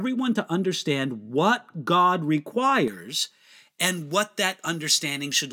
everyone to understand what God requires and what that understanding should